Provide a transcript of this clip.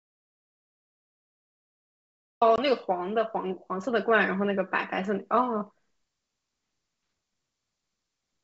哦，那个黄的黄黄色的冠，然后那个白白色的，哦，